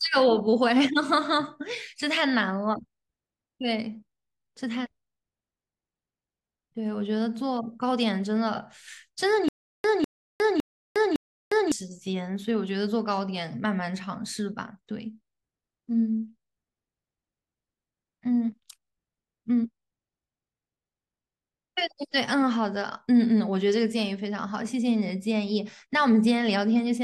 这个我不会，这太难了。对，这太，对，我觉得做糕点真的，真的时间，所以我觉得做糕点慢慢尝试吧。对，嗯嗯嗯，对对对，嗯，好的，嗯嗯，我觉得这个建议非常好，谢谢你的建议。那我们今天聊天就先